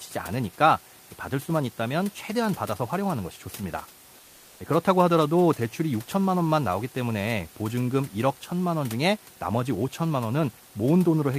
미치지 않으니까 받을 수만 있다면 최대한 받아서 활용하는 것이 좋습니다. 네, 그렇다고 하더라도 대출이 6천만 원만 나오기 때문에 보증금 1억 1천만 원 중에 나머지 5천만 원은 모은 돈으로